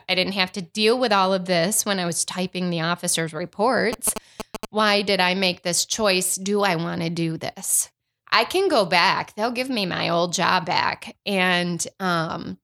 I didn't have to deal with all of this when I was typing the officer's reports. Why did I make this choice? Do I want to do this? I can go back. They'll give me my old job back. And um